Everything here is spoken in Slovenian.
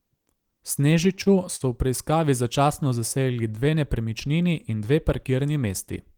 Snežiču so v preiskavi začasno zasegli dve nepremičnini in dve parkirni mesti.